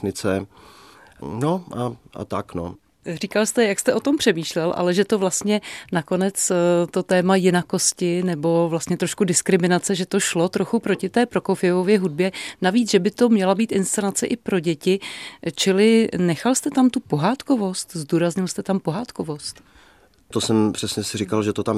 technice. No a, a tak, no. Říkal jste, jak jste o tom přemýšlel, ale že to vlastně nakonec eh, to téma jinakosti nebo vlastně trošku diskriminace, že to šlo trochu proti té Prokofievově hudbě. Navíc, že by to měla být inscenace i pro děti, čili nechal jste tam tu pohádkovost, zdůraznil jste tam pohádkovost. To jsem přesně si říkal, že to tam